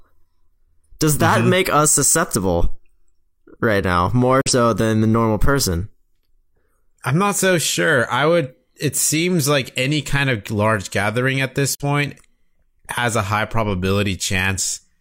Does that mm-hmm. make us susceptible right now more so than the normal person? I'm not so sure. I would it seems like any kind of large gathering at this point has a high probability chance